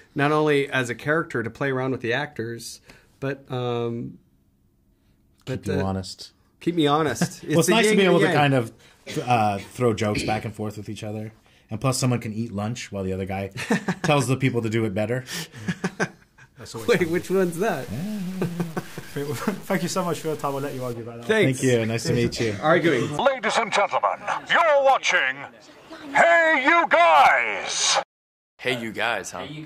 not only as a character to play around with the actors, but um, keep but, you uh, honest. Keep me honest. It's well, it's nice to be able to kind of uh, throw jokes back and forth with each other, and plus, someone can eat lunch while the other guy tells the people to do it better. Wait, which one's that? Yeah. thank you so much for your time. I'll let you argue about that. Thanks. Thank you. Nice to meet you. Arguing. Ladies and gentlemen, you're watching Hey You Guys! Hey You Guys, huh? Hey You